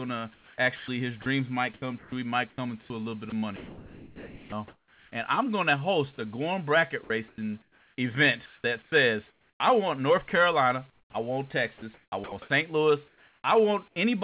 gonna actually his dreams might come true. He might come into a little bit of money one of these days, you know. And I'm gonna host a Gorm bracket racing event that says I want North Carolina, I want Texas, I want St. Louis, I want anybody